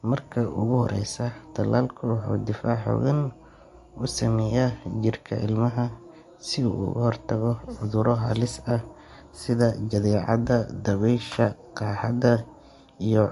Marka ugu horreysa, tallaalku wuxuu difaac xooggan u sameeyaa jirka ilmaha si uu uga hortago cudurro halis ah sida jadeecada, dabaysha, qaaxada iyo